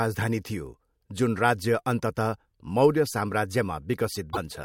राजधानी थियो, जुन राज्य अन्ततः मौर्य साम्राज्यमा विकसित बन्छ।